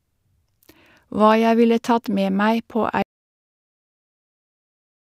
Hva jeg ville tatt med meg på